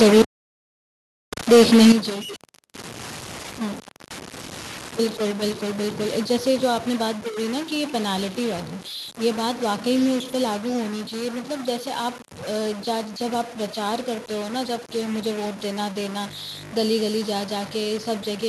जरूर देखना ही चाहिए बिल्कुल बिल्कुल बिल्कुल ए, जैसे जो आपने बात बोली ना कि ये पेनाल्टी वाली ये बात वाकई में उस पे लागू होनी चाहिए मतलब जैसे आप अ, जा जब आप प्रचार करते हो ना जब के मुझे वोट देना देना गली गली जा जाके सब जगह